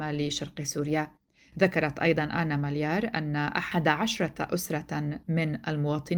شمال شرق سوريا ذكرت أيضا آنا مليار أن أحد عشرة أسرة من المواطنين